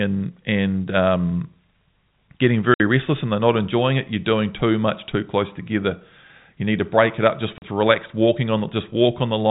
and and um, getting very restless and they're not enjoying it, you're doing too much too close together. You need to break it up just with relaxed walking on the just walk on the